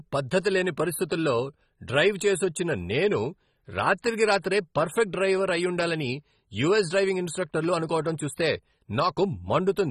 పద్ధతిలేని పరిస్థితుల్లో డ్రైవ్ చేసొచ్చిన నేను రాత్రికి రాత్రే పర్ఫెక్ట్ డ్రైవర్ అయ్యుండాలని యూఎస్ డ్రైవింగ్ ఇన్స్ట్రక్టర్లు అనుకోవడం చూస్తే నాకు మండుతుంది.